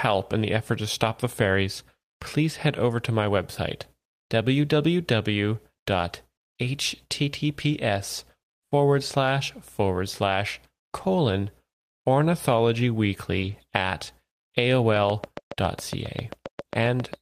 help in the effort to stop the ferries, please head over to my website, www.https forward slash forward slash colon ornithologyweekly at aol.ca and